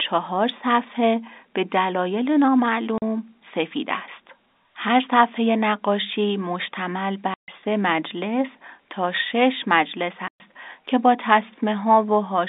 چهار صفحه به دلایل نامعلوم سفید است. هر صفحه نقاشی مشتمل بر سه مجلس تا شش مجلس است که با تسمه ها و